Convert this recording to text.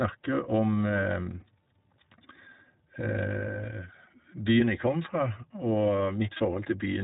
snakke om byen jeg kom fra og mitt forhold til byen